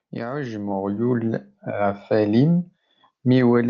Iɛujjem uɣyul ɣef walim, mi iwala